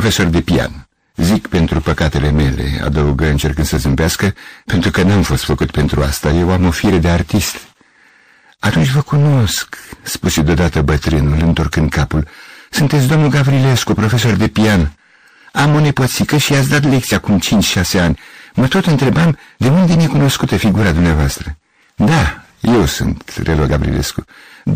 profesor de pian. Zic pentru păcatele mele, adăugă încercând să zâmbească, pentru că n-am fost făcut pentru asta, eu am o fire de artist. Atunci vă cunosc, spuse deodată bătrânul, întorcând capul. Sunteți domnul Gavrilescu, profesor de pian. Am o nepoțică și i-ați dat lecția acum 5-6 ani. Mă tot întrebam de unde mi-e cunoscută figura dumneavoastră. Da, eu sunt, reluă Gabrielescu.